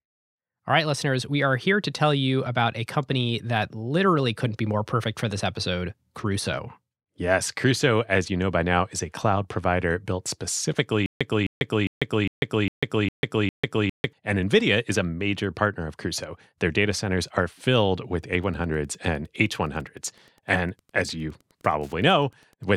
All right, listeners, we are here to tell you about a company that literally couldn't be more perfect for this episode Crusoe. Yes, Crusoe, as you know by now, is a cloud provider built specifically And NVIDIA is a major partner of Crusoe. Their data centers are filled with A100s and H100s. And as you probably know, with